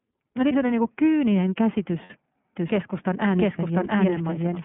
jotenkin niin kuin kyyninen käsitys keskustan äänestäjien mielenmaisemasta.